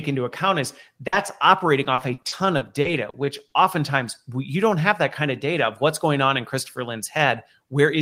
into account is that's operating off a ton of data, which oftentimes you don't have that kind of data of what's going on in Christopher Lind's head where is